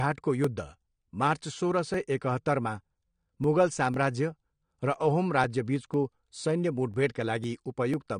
युद्ध, मार्च सोह्र सय एकहत्तरमा मुगल साम्राज्य र अहोम राज्यबिचको सैन्य मुठभेडका लागि उपयुक्त